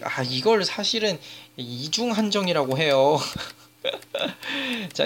아 이걸 사실은 이중 한정이라고 해요. 자,